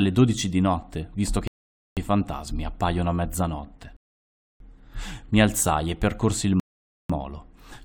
le dodici di notte, visto che i fantasmi appaiono a mezzanotte. Mi alzai e percorsi il molo.